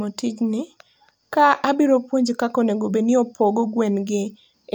tijni ka abiro puonje kaka onego obed ni opogo gwen gi